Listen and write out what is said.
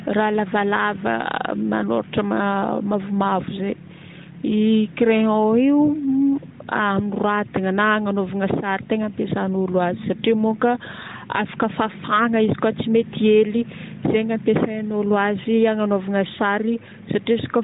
raha lavalava mangnôritra mavomavo zay. I crayon io agnoratagna na agnanovagna sary no tegna ampiasagn'olo azy satria moka afaka fafagna izy koa tsy mety hely. Zegny ampiasaign'olo azy agnanovagna sary satria izy koa